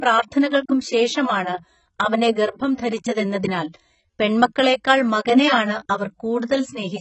പ്രാർത്ഥനക്കും ശേഷമാണ് അവനെ ഗർഭം ധരിച്ചതെന്നതിനാൽ പെൺമക്കളേക്കാൾ മകനെയാണ് അവർ കൂടുതൽ സ്നേഹിച്ചത്.